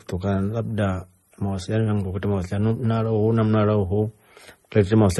kutokana labda mawasiliano shandu kutre mnara wou na mnara wou kutrate mawasiliano